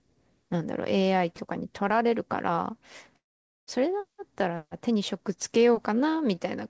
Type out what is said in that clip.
なんだろう、AI とかに取られるから、それだったら手に職つけようかな、みたいな